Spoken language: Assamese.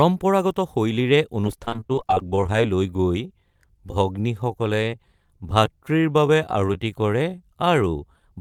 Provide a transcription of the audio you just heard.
পৰম্পৰাগত শৈলীৰে অনুষ্ঠানটো আগবঢ়াই লৈ গৈ ভগ্নীসকলে ভাতৃৰ বাবে আৰতি কৰে আৰু